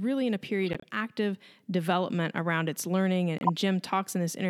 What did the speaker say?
really in a period of active development around its learning. And, and Jim talks in this